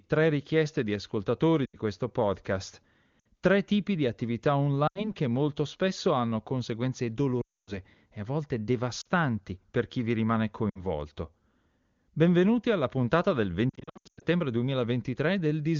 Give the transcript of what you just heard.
tre richieste di ascoltatori questo podcast. Tre tipi di attività online che molto spesso hanno conseguenze dolorose e a volte devastanti per chi vi rimane coinvolto. Benvenuti alla puntata del 29 settembre 2023 del